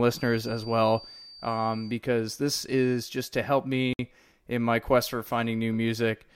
listeners as well, um, because this is just to help me in my quest for finding new music,